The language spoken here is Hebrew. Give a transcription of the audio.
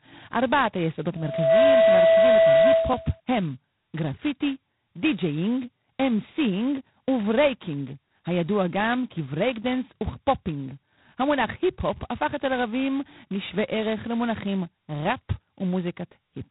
ארבעת היסודות המרכזיים שמרכיבים את ההיפ-הופ הם גרפיטי, די-ג'יינג, אמסיינג וברייקינג, הידוע גם כברייקדנס וכפופינג. המונח היפ-הופ הפך אצל ערבים לשווה ערך למונחים ראפ ומוזיקת היפ-הופ.